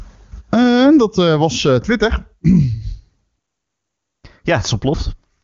En dat eh, was eh, Twitter. Ja, het is ontploft.